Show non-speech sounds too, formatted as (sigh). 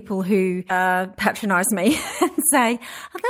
who uh, patronize me (laughs) and say, oh, that